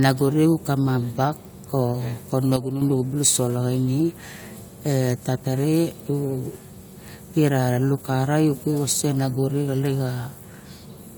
nago re dubu tamasik ka tunaxulis moxo kastam me nago re na bu bak ko kono gunon dubulus solaxa ine me tata rebu vera lakara i vasot e nago re xa